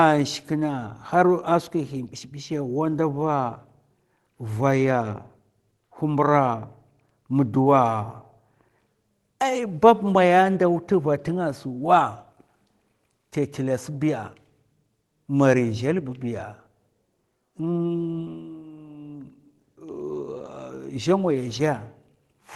an shikna har a skwi hin bshè bshè a wandava, vaya, humbra, mudduwa. A bab maya ndawa tva tnga suwa? Tèttulè sa biya'a marizhèlè ba biya'a, zhèngwaya zhè,